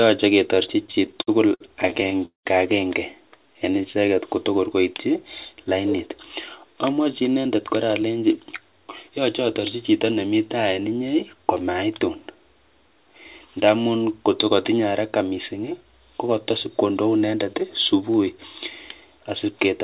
koyoche ketilchin chitukul akeng'akeng'e en icheket en lainit, amwochi inendet kora alenchi yoche atorchi Chito nemii taa en inyee komaitun ndamun ng'ot ko kotinye araka mising ko kotosip kondoi inendet subui asipketorchi.